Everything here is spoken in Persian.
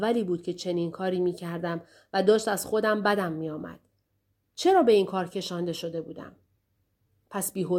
بود که چنین کاری می کردم و داشت از خودم بدم می آمد. چرا به این کار کشانده شده بودم؟ پس